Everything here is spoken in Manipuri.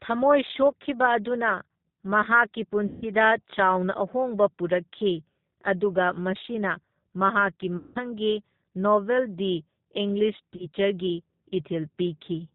ꯊꯝꯃꯣꯏ ꯁꯣꯛꯈꯤꯕ ꯑꯗꯨꯅ ꯃꯍꯥꯛꯀꯤ ꯄꯨꯟꯁꯤꯗ ꯆꯥꯎꯅ ꯑꯍꯣꯡꯕ ꯄꯨꯔꯛꯈꯤ, ꯑꯗꯨꯒ ꯃꯁꯤꯅ ꯃꯍꯥꯛꯀꯤ ꯃꯊꯪꯒꯤ ꯅꯣꯚꯦꯜ ꯗꯤ ꯏꯪꯂꯤꯁ ꯇꯤꯆꯔꯒꯤ ꯏꯊꯤꯜ ꯄꯤꯈꯤ꯫